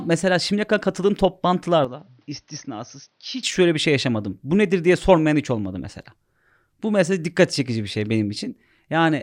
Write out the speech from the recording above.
mesela şimdiye kadar katıldığım toplantılarda istisnasız hiç şöyle bir şey yaşamadım. Bu nedir diye sormayan hiç olmadı mesela. Bu mesela dikkat çekici bir şey benim için. Yani